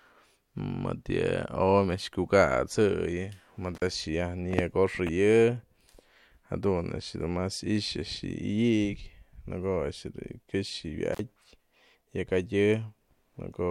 mëdë yë o'omÿ a'ax kyukasëyën mëdë a'ax nyaj në'nëgoxëyë jadun a'ax mas i'ix yë yayë'ëk nëko'o a'ax dun këxë wya'aty yëgatyë nëko'oba